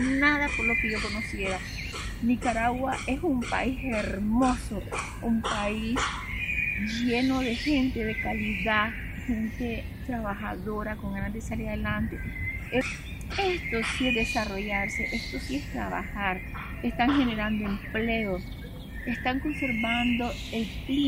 nada por lo que yo conociera. Nicaragua es un país hermoso, un país lleno de gente de calidad, gente trabajadora con ganas de salir adelante. Esto sí es desarrollarse, esto sí es trabajar. Están generando empleos están conservando el